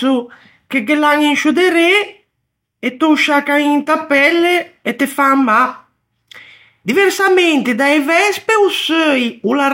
che ghe l'an in sciô derê, e te ô sciaccan inta pelle e te fan mâ. Diversamente da-e vespe, o seu o